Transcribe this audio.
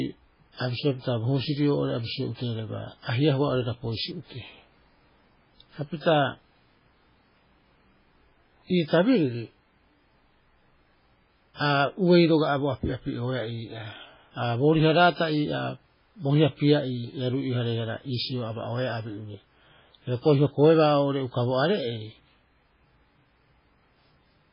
a bisioea pita bo husiri oo'ore a bisio uteereba hiahua oo'ore rapoisi utee. Hapita ii tabiriri a uei roga'a bo apiapi'ooea ii'aa, aa booriha raata ii'aa booriha pia'ii a iisio ruihareehara ii sio aba'oea abi'ure, hioko'i hokoeba oo'ore uka bo are'ei,